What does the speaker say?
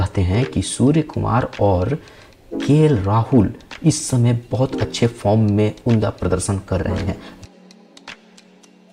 कहते हैं कि सूर्य कुमार और के राहुल इस समय बहुत अच्छे फॉर्म में उमदा प्रदर्शन कर रहे हैं